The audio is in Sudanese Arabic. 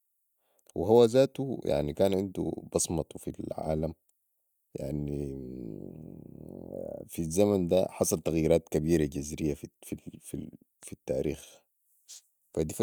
وهو زاتو كان عندو بصمتو في العالم يعني في الزمن ده حصل تفيرات كبيره جزريه في التاريخ دي